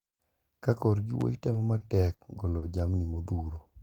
Ka korgi wuoyi temo matek golo jamni modhuro.